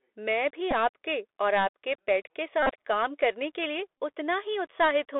मैं भी आपके और आपके पेट के साथ काम करने के लिए उतना ही उत्साहित